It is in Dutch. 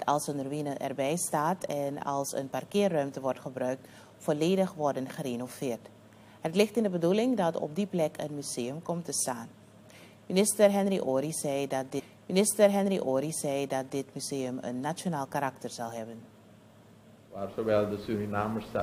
als een ruïne erbij staat en als een parkeerruimte wordt gebruikt, volledig worden gerenoveerd. Het ligt in de bedoeling dat op die plek een museum komt te staan. Minister Henry Ori zei dat dit museum een nationaal karakter zal hebben. Waar zowel de Surinamers